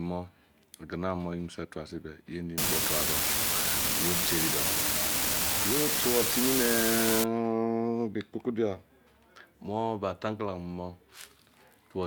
mo egina mene mo yimenise tua sin beh ye endi mini kpo tua doh yo teri doh yo tuo timi neh beh kokodia mo beh atangbala anga mene mo tuo